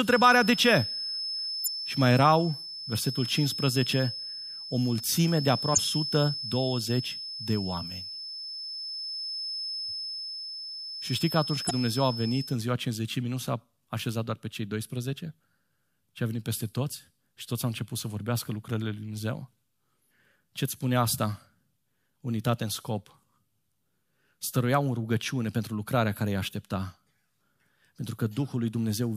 întrebarea de ce. Și mai erau, versetul 15, o mulțime de aproape 120 de oameni. Și știi că atunci când Dumnezeu a venit în ziua 50 nu s-a a așezat doar pe cei 12, ci a venit peste toți și toți au început să vorbească lucrările lui Dumnezeu. Ce-ți spune asta? Unitate în scop. Stăruiau în rugăciune pentru lucrarea care îi aștepta. Pentru că Duhul lui Dumnezeu